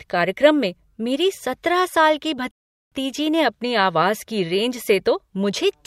कार्यक्रम में मेरी सत्रह साल की भतीजी ने अपनी आवाज़ की रेंज से तो मुझे